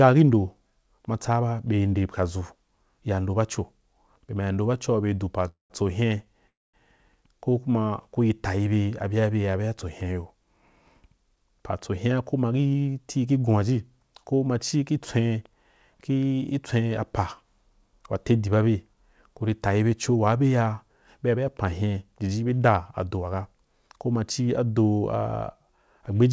gi ndo ma tsaaba be ri nde pwaʒu ya ndo baco bema ya ndou balo ra beri du apa wa tso hen. Ko kuma kui tayi be abyea be ya beya tso hen giyo apa wa tso hen ra ko ma ci ti kih gon waji ko ma kih twen ci atswen apa wa tedi ba be ku ri tayi be co waa be ya be ya pan hen jiji be daa ado aga ko ma ci adou a